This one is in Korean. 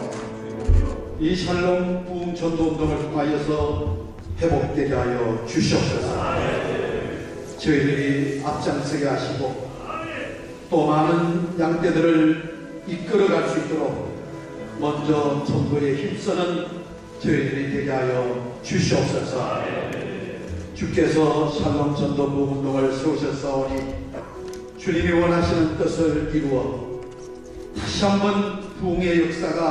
이 샬롬 부흥 전도 운동을 통하여서 회복되게 하여 주시옵소서 저희들이 앞장서게 하시고 또 많은 양떼들을 이끌어갈 수 있도록 먼저 전도에 힘쓰는 저희들이 되게 하여 주시옵소서 주께서 샬롬 전도 운동을 세우셨사오니 주님이 원하시는 뜻을 이루어 다시 한번 부흥의 역사가